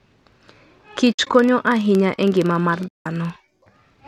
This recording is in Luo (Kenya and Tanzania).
Kich konyo ahinya engima mar dhano.